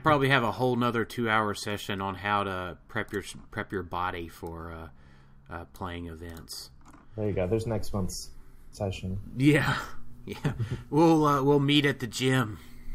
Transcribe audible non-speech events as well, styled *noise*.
probably have a whole nother two hour session on how to prep your prep your body for uh, uh, playing events. There you go. There's next month's session. Yeah, *laughs* yeah, we'll uh, we'll meet at the gym.